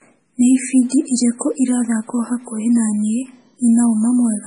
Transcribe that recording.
Ni ibindi irĩkũ irathkwo hakuhĩ na niĩ ina ũma mwega?